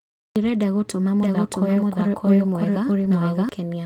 Ndĩrenda gũtũma mũthako ũyũ ũkorwo ũrĩ mwega na wa gũkenia